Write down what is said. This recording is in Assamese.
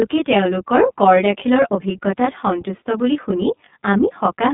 তেওঁলোকৰ কৰ দাখিলৰ অভিজ্ঞতাত সন্তুষ্ট বুলি শুনি আমি সকাহ